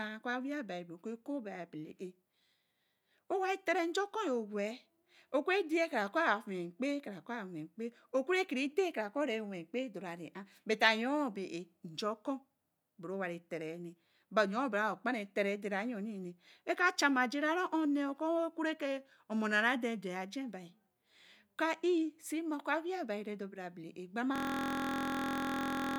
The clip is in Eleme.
oku weh bai bara oku kóói bai abale ã owa tere nja okoor yo weh oku re dai kara koo a wen kpi. kpe, oku re labi ko re wen kpe dora re ari bet ayon be nja koon boro we tere ni ayon bere o kparan tere dere yoni weh ka nei adana kei re ke omonare den doi ajen bai oka e nei ania ba re dori abela õ áá,